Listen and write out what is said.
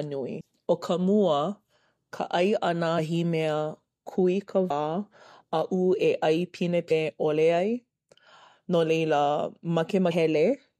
nui. ʻO ka mua, ka ʻai ʻana kekahi mea kūikawā aʻu e ʻai pinepine ʻole ai. No laila, makemake hele